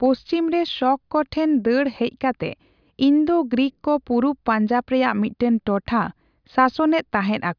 ᱯᱚᱪᱷᱤᱢ ᱨᱮ ᱥᱚᱠ ᱠᱚ ᱴᱷᱮᱱ ᱫᱟᱹᱲ ᱦᱮᱡ ᱠᱟᱛᱮ ᱤᱱᱫᱳᱼᱜᱨᱤᱠ ᱠᱚ ᱯᱩᱨᱩᱵ ᱯᱟᱧᱡᱟᱵ ᱨᱮᱭᱟᱜ ᱢᱤᱫᱴᱟᱝ ᱴᱚᱴᱷᱟ ᱥᱟᱥᱚᱱ ᱮᱫ ᱛᱟᱦᱮᱸᱫ